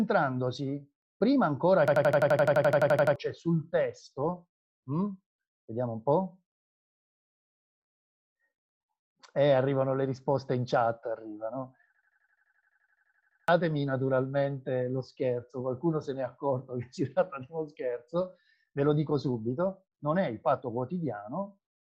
Concentrandosi prima ancora cioè sul testo, mh, hm, Vediamo un po'. Eh, arrivano le risposte in chat, arrivano. passatemi naturalmente lo scherzo, qualcuno se ne è accorto che si tratta di uno scherzo, ve lo dico subito, non è il fatto quotidiano,